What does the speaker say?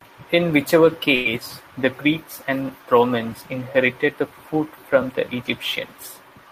In whichever case, the Greeks and Romans inherited the foot from the Egyptians.